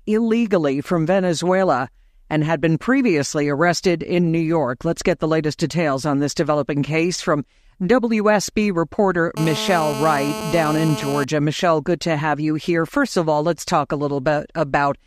illegally from Venezuela and had been previously arrested in New York. Let's get the latest details on this developing case from WSB reporter Michelle Wright down in Georgia. Michelle, good to have you here. First of all, let's talk a little bit about